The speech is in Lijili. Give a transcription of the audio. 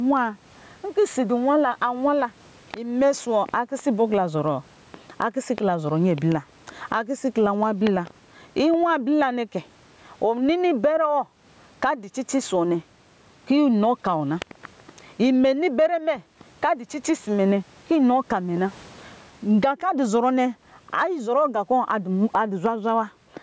anwa, nkɔ osi awala imɛ ɔsɔ wɔ akisi bɔ kɔ la zɔrɔ akisi kɔ lazɔrɔ nyi ablila akisi kɔ nwa ablila inwa ablila nɔ kɛ ɔnini bɛrɛ wɔ kɔ adu cici ɔsɔ wɔ nɛ kɔ inɔ ka wɔ na imɛ nini bɛrɛ mɛ kɔ adu cici ɔsɔ mɛ nɛ kɔ inɔ ka mɛ na nga kɔ adɔ zɔrɔ nɛ izɔrɔ aga kɔ adu adu zwazwa wa